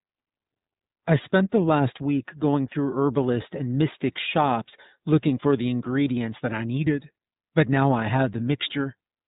I spent the last week going through herbalist and mystic shops looking for the ingredients that I needed, but now I had the mixture.